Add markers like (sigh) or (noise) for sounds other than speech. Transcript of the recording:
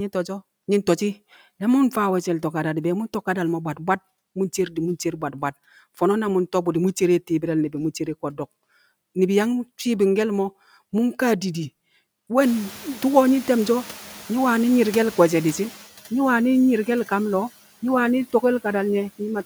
nyi̱ to̱shi̱ o̱ nyi̱ nto̱shi̱, na nyi̱ mfaa we̱ she̱l to̱ kada di̱ bẹẹ mu̱ to̱ kadal mo̱ bwad bwad, mu̱ ncer di̱ mu̱ cer bwad bwad Fo̱no̱ na mu̱ nto̱ bu̱ di̱ mu̱ cere ti̱i̱bi̱rre̱l ni̱bi̱ mu̱ cere ko̱ddo̱k, ni̱bi̱ yang cwi̱i̱bi̱ngke̱l mo̱, mu̱ nkaa didi. We̱ n (hesitation) tu̱ko̱ nyi̱ te̱mshi̱ o̱, nyi̱ wani̱ nyi̱rke̱l kwe̱she̱ di̱shi̱n, nyi̱ wani̱ nyi̱rke̱l kam lo̱o̱, nyi̱ wani̱ to̱kẹl kadal nyẹ nyi̱ matta